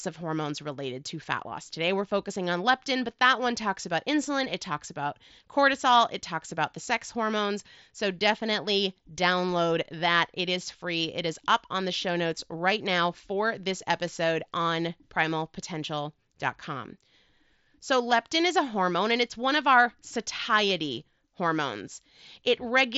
of hormones related to fat loss. Today we're focusing on leptin, but that one talks about insulin, it talks about cortisol, it talks about the sex hormones. So definitely download that. It is free. It is up on the show notes right now for this episode on primalpotential.com. So leptin is a hormone and it's one of our satiety hormones. It